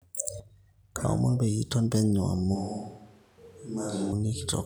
kaomon peyie iton penyo aanyu olmalimui kitok